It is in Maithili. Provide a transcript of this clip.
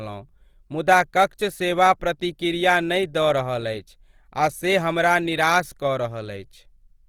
छलहुँ, मुदा कक्ष सेवा प्रतिक्रिया नहि दऽ रहल अछि आ से हमरा निराश कऽ रहल अछि।